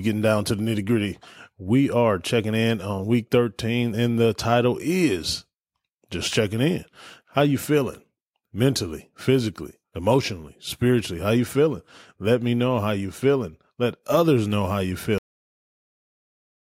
getting down to the nitty gritty. We are checking in on week 13, and the title is just checking in. How you feeling mentally, physically, emotionally, spiritually? How you feeling? Let me know how you feeling. Let others know how you feeling.